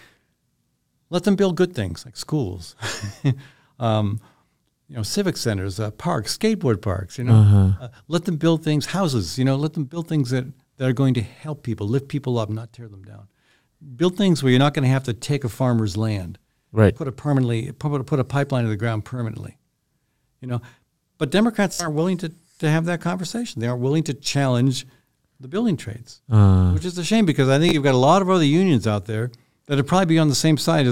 let them build good things like schools, um, you know, civic centers, uh, parks, skateboard parks. You know, uh-huh. uh, let them build things, houses. You know, let them build things that that are going to help people, lift people up, not tear them down. Build things where you're not going to have to take a farmer's land, right? Put a permanently put, put a pipeline in the ground permanently. You know, but Democrats aren't willing to to have that conversation. They aren't willing to challenge the building trades, uh. which is a shame because I think you've got a lot of other unions out there that would probably be on the same side